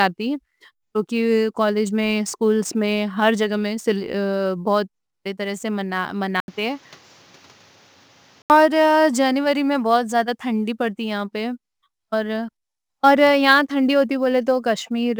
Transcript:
آتی ہے۔ جو کہ کالج میں، اسکولز میں، ہر جگہ میں بہت اچھی طرح سے مناتے مناتے ہیں اور جنوری میں بہت زیادہ ٹھنڈی پڑتی۔ یہاں ٹھنڈی ہوتی بولے تو ہمارے کشمیر